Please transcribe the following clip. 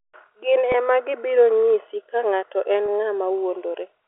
Gin ema gibiro nyisi ka ng'atno en ng'ama wuondore.